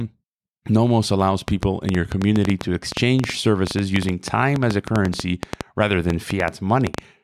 Nomos allows people in your community to exchange services using time as a currency rather than fiat money.